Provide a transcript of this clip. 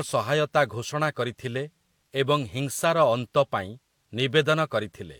ସହାୟତା ଘୋଷଣା କରିଥିଲେ ଏବଂ ହିଂସାର ଅନ୍ତ ପାଇଁ ନିବେଦନ କରିଥିଲେ ।